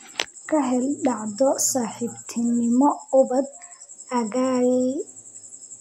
ka hel dhacdo saaxiibtinimo ubad aaggayga